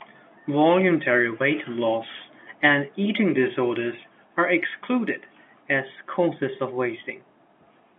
Voluntary weight loss and eating disorders are excluded as causes of wasting.